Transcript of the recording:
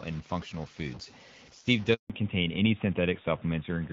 and functional foods. Steve doesn't contain any synthetic supplements or ingredients